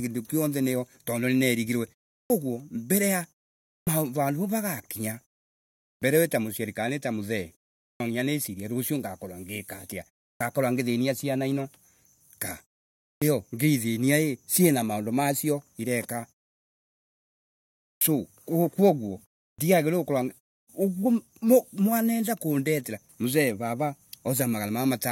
kindu kiothe nio, tundo ninerigirwe. Mbere ya randu rau ragakinya. Mbere wi ta muciari kana nita muthee nanginya nicirie rucio ngakorwa ngika atya. Ngakorwa ngithania ciana ino Riq ngiithinia I ciina maundu macio ireka So koguo, ndiagirirwe gukorwa ndikomwana enda kundetera, mzee. vava. oca Magana mama matano,